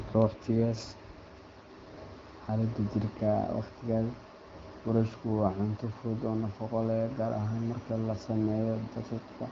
iyo xaaladda jirka waqtigaas. Boorashku waa cunto fudud oo nafaqo leh, gaar ahaan marka laga sameeyo daqiiqda